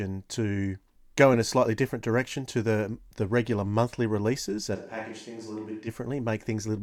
to go in a slightly different direction to the the regular monthly releases and package things a little bit differently, make things a little